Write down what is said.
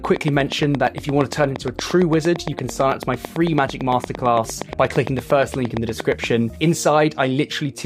quickly mention that if you want to turn into a true wizard, you can sign up to my free Magic Masterclass by clicking the first link in the description. Inside, I literally